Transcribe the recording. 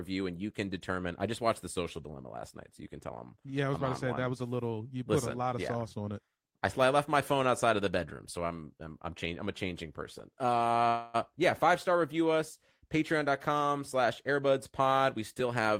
review and you can determine. I just watched The Social Dilemma last night, so you can tell them. Yeah, I was I'm about to say one. that was a little, you Listen, put a lot of yeah. sauce on it. I, I left my phone outside of the bedroom, so I'm I'm I'm, change, I'm a changing person. Uh, yeah, five star review us. Patreon.com slash Airbuds Pod. We still have